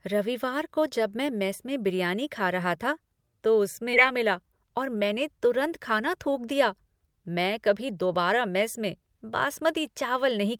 रविवार को जब मैं मेस में बिरयानी खा रहा था, तो उसमें कीड़ा मिला और मैंने तुरंत खाना थूक दिया। मैं कभी दोबारा मेस में बासमती चावल नहीं